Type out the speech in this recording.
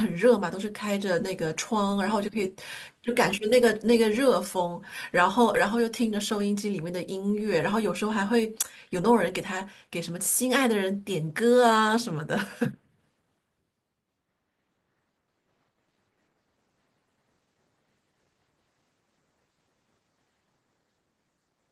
很热嘛，都是开着那个窗，然后我就可以就感受那个那个热风，然后然后又听着收音机里面的音乐，然后有时候还会有那种人给他给什么心爱的人点歌啊什么的。